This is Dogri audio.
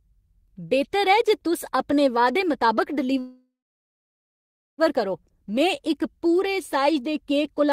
बेहतर ऐ जे तुस अपने वादे मताबक डलीवर करो। में इक पूरे साइज दे केक कोला घट्ट किश बी